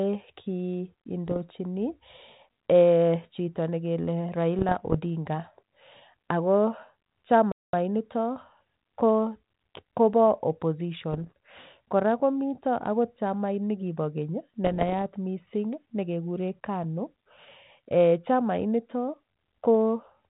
neki indochini chito nekele raila odinga ako chamait nito kopo opposition kora komito akot chamait nikipo keny ne nayaat mising nekekure kanu chamait nito ko